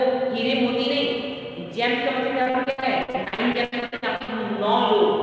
वो हीरे मोती नहीं जेम्स का मतलब यहाँ पर क्या है नाइन जेम्स मतलब यहाँ पर नौ